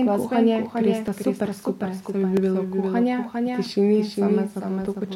Glasba in kuhanje gresta super skupaj, saj bi bilo kuhanje v tišini zame zelo